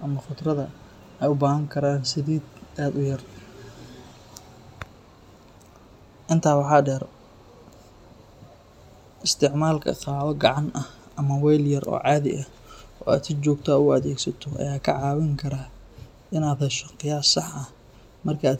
ama khudradda ay u baahan karaan saliid aad u yar. Intaa waxaa dheer, isticmaalka qaaddo gacan ah ama weel yar oo caadi ah oo aad si joogto ah u adeegsato ayaa kaa caawin kara in aad hesho qiyaas sax ah marka aad